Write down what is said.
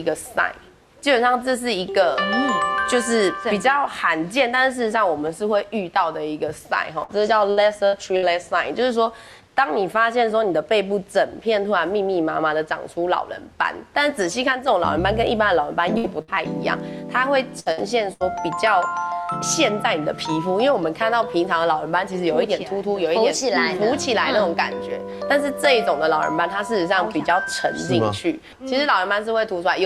个 sign，基本上这是一个就是比较罕见，但是事实上我们是会遇到的一个 sign 哈，这个叫 lesser tree less sign，就是说。当你发现说你的背部整片突然密密麻麻的长出老人斑，但仔细看这种老人斑跟一般的老人斑又不太一样，它会呈现说比较陷在你的皮肤，因为我们看到平常的老人斑其实有一点凸凸，有一点浮起来那种感觉，但是这一种的老人斑它事实上比较沉进去，其实老人斑是会凸出来，有